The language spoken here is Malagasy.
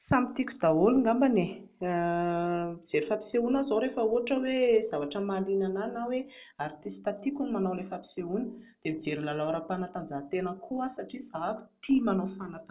Samy tiako daholo angambany e, mijery fampisehoana aho izao rehefa ohatra hoe zavatra mahaliana anahy na hoe artista tiako no manao an'ilay fampisehoana, dia mijery lalao ara-panatanjahantena koa aho satria izaho tia manao